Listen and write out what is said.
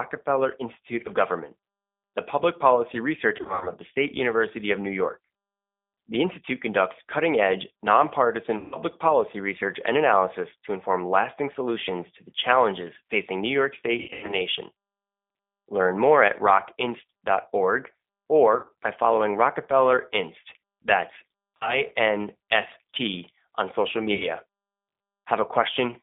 Rockefeller Institute of Government, the public policy research arm of the State University of New York. The Institute conducts cutting edge, nonpartisan public policy research and analysis to inform lasting solutions to the challenges facing New York State and the nation. Learn more at rockinst.org or by following Rockefeller Inst, that's I N S T, on social media. Have a question,